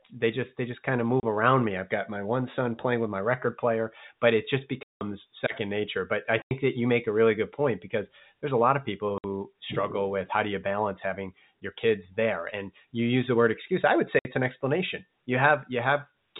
they just they just kind of move around me. I've got my one son playing with my record player, but it just becomes second nature. But I think that you make a really good point because there's a lot of people who struggle mm-hmm. with how do you balance having your kids there, and you use the word excuse. I would say it's an explanation. You have you have